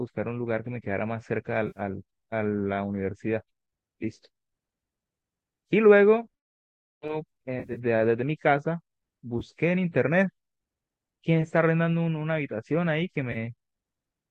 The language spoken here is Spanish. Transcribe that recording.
buscar un lugar que me quedara más cerca al, al- a la universidad. Listo. Y luego, yo, eh, desde, desde mi casa, busqué en internet quién está arrendando un- una habitación ahí que me